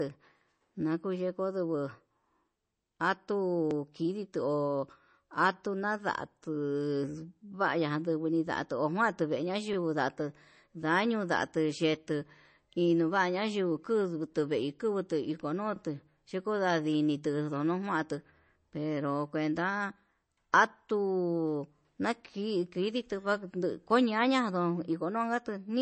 nakuu yeko ndunguu atuu kiditu hó atuu nandatuu, nduu nguaña ndeko ninda'a tuu juantu yengua yuu kuu ndatu ndaño ndatuu yetu iño vaña yukuu, kutu vei kutu ikonutu chikodadinito ndikonatu enró kuenta atuu naki kuidito vakuu kuñaña ndon ikonongatu nii